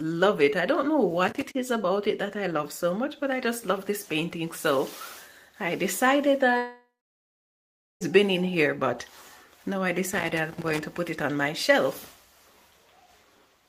love it. I don't know what it is about it that I love so much, but I just love this painting. So I decided that, been in here, but now I decided I'm going to put it on my shelf.